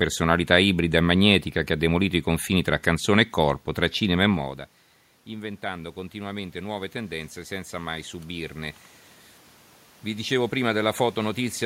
personalità ibrida e magnetica che ha demolito i confini tra canzone e corpo, tra cinema e moda, inventando continuamente nuove tendenze senza mai subirne. Vi dicevo prima della foto notizia